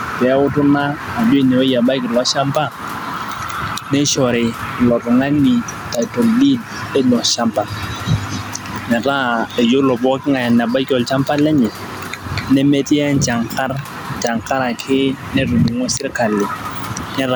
pee eutu ina ajo ineweji ebaki iloshamba nishori ilo tung'ani title deed ilo shamba , metaa eyiolo pooki ng'ae enebaki olchamba lenye nemetii enchangar tengaraki netayioito sirkali